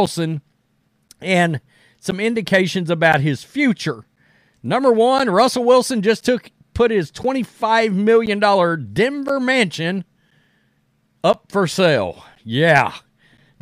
Wilson and some indications about his future. Number one, Russell Wilson just took put his $25 million Denver mansion up for sale. Yeah.